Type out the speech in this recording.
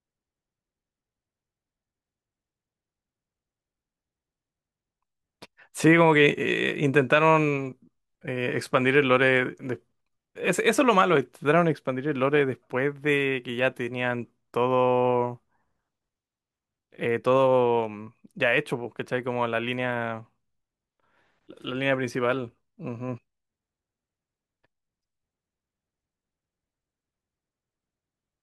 Sí, como que eh, intentaron eh, expandir el lore. de- Es- eso es lo malo, intentaron expandir el lore después de que ya tenían todo, eh, todo mm, ya hecho, pues, ¿cachai? Como la línea, la línea principal.